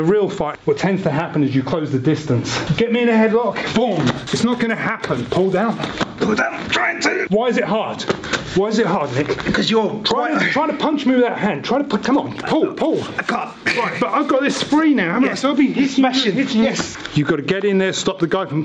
real fight, what tends to happen is you close the distance. Get me in a headlock, boom. It's not gonna happen. Pull down, pull down, I'm trying to. Why is it hard? Why is it hard, Nick? Because you're trying, to, trying to punch me with that hand. Trying to put, come on, pull, pull. I can't. Right, but I've got this spree now, haven't yes. I? So I'll be hitting, smashing. Hitting, hitting. Yes. You've got to get in there, stop the guy from